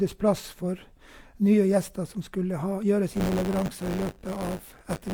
plass for nye gjester som skulle ha gjøre sine leveranser i løpet av